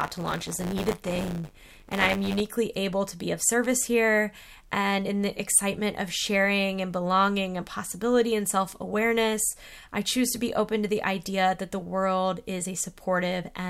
to launch is a needed thing and I'm uniquely able to be of service here and in the excitement of sharing and belonging and possibility and self awareness, I choose to be open to the idea that the world is a supportive and